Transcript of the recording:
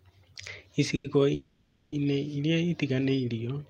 Icigo-inĩ iria itiganĩirio